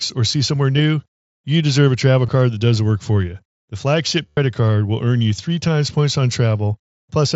or see somewhere new, you deserve a travel card that does the work for you. The flagship credit card will earn you three times points on travel, plus